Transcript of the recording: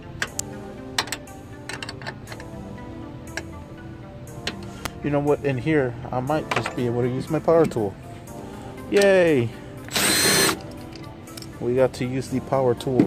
you know what in here I might just be able to use my power tool yay we got to use the power